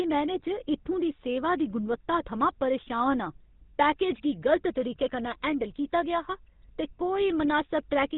मैह्नें च इत्थूं दी सेवा दी गुणवत्ता थमां परेशान आं। पैकेज गी गलत तरीके कन्नै हैंडल कीता गेआ हा, ते कोई मनासब ट्रैकिंग